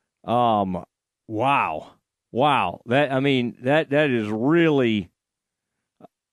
Um, wow. Wow. That, I mean, that, that is really,